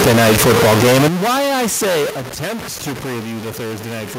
night football game. And why I say attempt to preview the Thursday night